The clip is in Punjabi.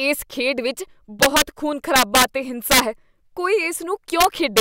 ਇਸ ਖੇਡ ਵਿੱਚ ਬਹੁਤ ਖ਼ੂਨ ਖ਼ਰਾਬਾ ਅਤੇ ਹਿੰਸਾ ਹੈ। ਕੋਈ ਇਸ ਨੂੰ ਕਿਉਂ ਖੇਡੇਗਾ?